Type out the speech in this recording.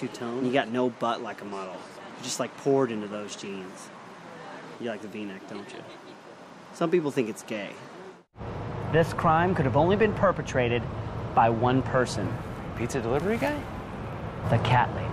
too toned. You got no butt like a model. You're just like poured into those jeans. You like the v-neck, don't you? Some people think it's gay. This crime could have only been perpetrated by one person. Pizza delivery guy? The cat